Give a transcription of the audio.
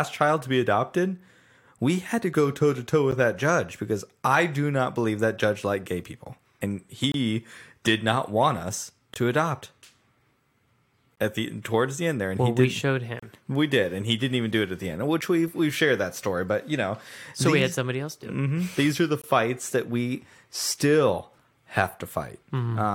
child to be adopted, we had to go toe to toe with that judge because I do not believe that judge liked gay people. And he did not want us to adopt at the towards the end there, and well, he we showed him. We did, and he didn't even do it at the end, which we've we've shared that story. But you know, so these, we had somebody else do it. Mm-hmm, these are the fights that we still have to fight. Mm-hmm.